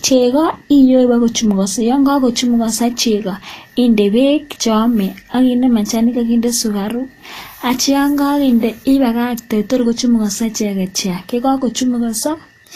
chego iyoe bogo chumugoso, yon kagochumukoso chego inde beek che ome ok inde machanik ak inde sugaruk. Ak kityo yon koinde ibakagte tor kochumukoso icheget chaik. Ye kagochumukoso